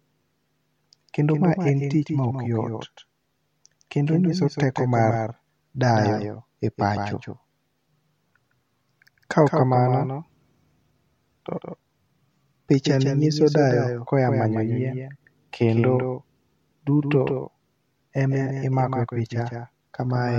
kendo mae en tich maok yot kendo onyiso teko mar dayo e pacho kaok kamano, pichani nyiso dayo koa manyo yien kendo duto en ema imako e picha kamae